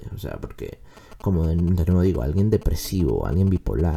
O sea, porque como de nuevo digo, alguien depresivo, alguien bipolar